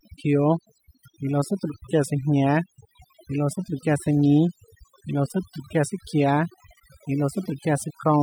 çioè. iã loúã tsùàtróhå çiáã tsùâ jñánã. iã loúã tsùàtróhå çiáã tsùâ ñínâ. iã loúã tsùà tróhå çiáã tsùâ çiáâ, iã loúã tsùàçíã çiáã tsùâ kounã.